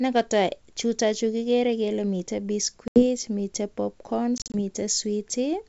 negoto chuton chegigere kele miten biscuiit, miten bobcons, miten sweetiih